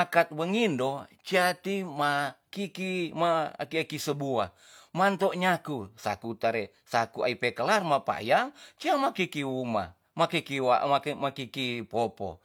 akat wengindo sia ti ma kiki ma aki eki sabua manto nyaku saku tare saku ai pe kelar mapayang kia mo kiki uma ma kiki wa ma kiki poo'po